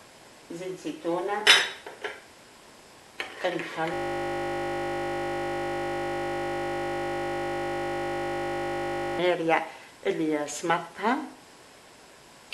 زيت زيتونة نخلط التسفناريا اللي سمطتها